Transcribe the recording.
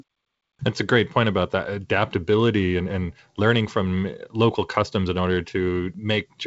That's a great point about that adaptability and, and learning from local customs in order to make